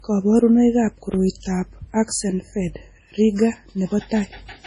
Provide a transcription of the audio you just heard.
kabarunoikab koroitoab Axenfeld Rieger nebo tai?